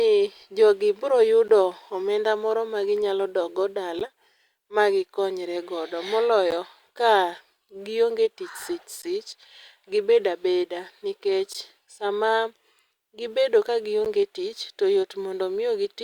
ni jogi bro yudo omenda moro maginyalo dok go dala ma gikonyre godo, moloyo ka gionge tich sich sich, gibedo abeda nikech sama gibedo ka gionge tich to yot mondo omi gitim